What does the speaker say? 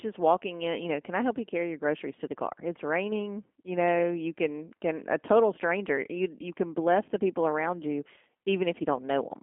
just walking in, you know, can I help you carry your groceries to the car? It's raining, you know, you can can a total stranger, you you can bless the people around you even if you don't know them.